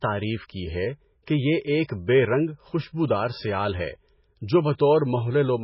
تعریف کی ہے کہ یہ ایک بے رنگ خوشبو دار سیال ہے جو بطور محلل و